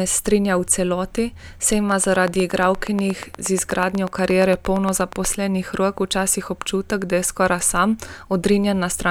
ne strinja v celoti, saj ima zaradi igralkinih z izgradnjo kariere polno zaposlenih rok včasih občutek, da je skoraj sam, odrinjen na